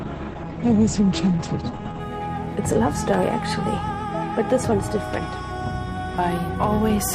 I was enchanted. It's a love story, actually but this one's different. I always